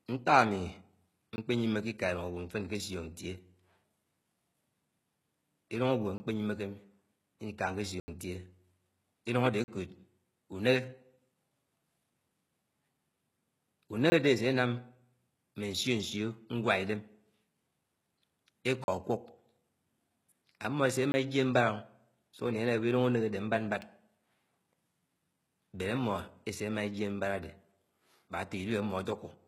Nták ámí mkpènyiméké íká ìlûng ágwó mfeñ ké siók ntie; ìlúng mkpe nyìmeké ìka ké nsiọk itie, ìlúng àdé ekóód ùnéghẽ. Unéghé adé esénãm mmé nsiõ-nsió nguá-idém, ekó àkùk. Ámó ẹsémà ijié mbádà ùsúkiní eláwó ilúng unéghé adẽ mbád-mbád adẽ amo eseémá ijiě mbád adẽ mán atòdé ilib amo ajùkó